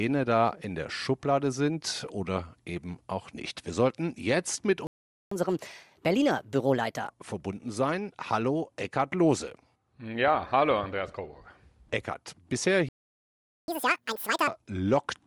da in der Schublade sind oder eben auch nicht. Wir sollten jetzt mit unserem Berliner Büroleiter verbunden sein. Hallo, Eckhard Lose. Ja, hallo, Andreas Coburg. Eckhard, bisher hieß es ja, ein zweiter Lockdown